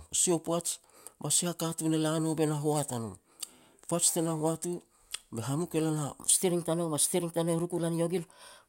Sia u poaj ba sia katun e la no be na hoat a no, poaj te na hoat u, be hamuk e lan a sitiring tanou, ba sitiring tanou e ruk u lan iogil,